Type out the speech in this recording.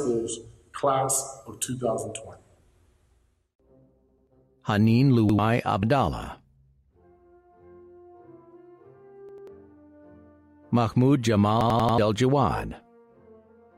School's class of 2020. Hanin Luai Abdallah. Mahmoud Jamal Abdel Jawad.